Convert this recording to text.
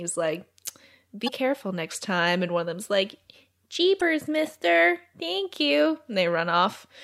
he's like, be careful next time. And one of them's like, Jeepers, mister. Thank you. And they run off.